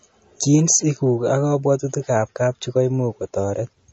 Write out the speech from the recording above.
genes iguk ak kabwotutik ab kapchii koimuch kotoret